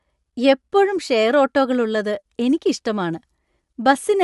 എപ്പോഴും ഷെയർ ഓട്ടോകൾ ഉള്ളത് എനിക്ക് ഇഷ്ടമാണ്, ബസിനായി